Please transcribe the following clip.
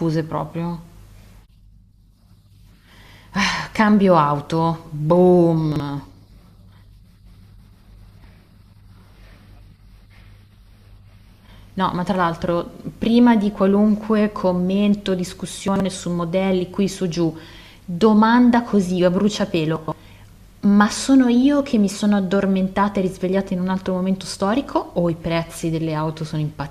proprio. Cambio auto, boom. No, ma tra l'altro, prima di qualunque commento, discussione su modelli qui su giù, domanda così a bruciapelo, ma sono io che mi sono addormentata e risvegliata in un altro momento storico o i prezzi delle auto sono